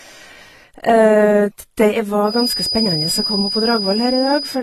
t Det var ganske spennende å komme opp på Dragvoll her i dag, fordi